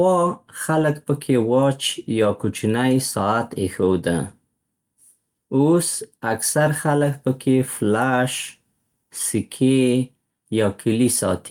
خلک پکې واچ یا کوچنی ساعت اېښوده. اوس اکثر خلک پکې فلش، سکې يا کیلي ساتي.